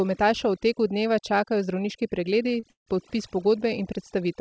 nogometaša v teku dneva čakajo zdravniški pregledi, podpis pogodbe in predstavitev.